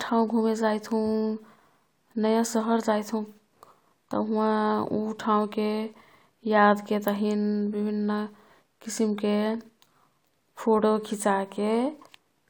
ठाउँ घुमे जाईत् हुँ, नयाँ सहर जाईत् हुँ तौ हुवाँ उ ठाउँके यादके तहिन विभिन्न किसिमके फोटो खीचाके